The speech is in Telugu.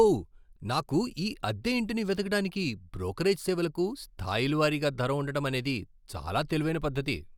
నాకు ఈ అద్దె ఇంటిని వెతకడానికి బ్రోకరేజ్ సేవలకు స్థాయిల వారీగా ధర ఉండటమనేది చాలా తెలివైన పద్ధతి.